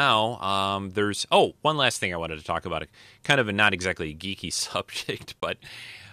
now. Um, there's, oh, one last thing I wanted to talk about. Kind of a not exactly a geeky subject, but